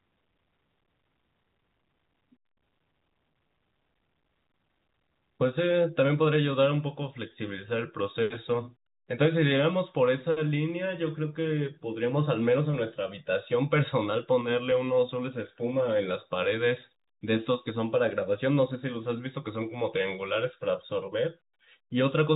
Pues eh, también podría ayudar un poco a flexibilizar el proceso. Entonces, si llegamos por esa línea, yo creo que podríamos al menos en nuestra habitación personal ponerle unos soles de espuma en las paredes de estos que son para grabación. No sé si los has visto que son como triangulares para absorber. Y otra